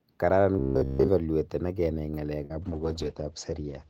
kararan kokakievaluaten akenai ngalekap mogonjwet ap seriat